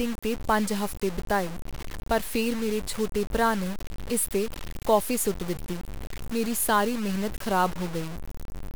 'ਤੇ ਪੰਜ ਹਫ਼ਤੇ ਬਿਤਾਏ ਪਰ ਫਿਰ ਮੇਰੇ ਛੋਟੇ ਭਰਾ ਨੇ ਇਸ 'ਤੇ ਕੌਫੀ ਸੁੱਟ ਦਿੱਤੀ ਮੇਰੀ ਸਾਰੀ ਮਿਹਨਤ ਖ਼ਰਾਬ ਹੋ ਗਈ